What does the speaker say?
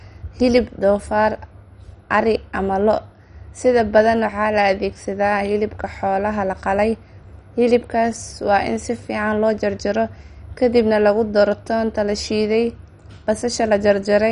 hilib doofaar, ari ama lo’, sida badan waxaa la adeegsadaa hilibka xoolaha la qalay. Hilibkaas waa in si fiican loo jarjaro, kadibna lagu daro toonta la shiiday, basasha la jarjaray,